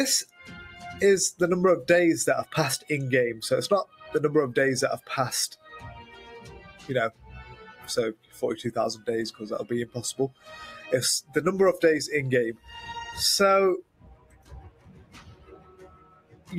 this is the number of days that have passed in game. So it's not the number of days that have passed, you know, so 42,000 days because that'll be impossible. It's the number of days in game. So